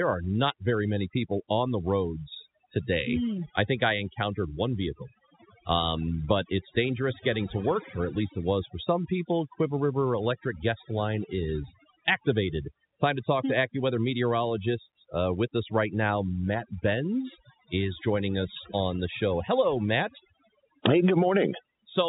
there are not very many people on the roads today. Mm. I think I encountered one vehicle, um, but it's dangerous getting to work, or at least it was for some people. Cuivre River Electric guest line is activated. Time to talk to hmm. AccuWeather meteorologist uh, with us right now. Matt Benz is joining us on the show. Hello, Matt. Hey, good morning.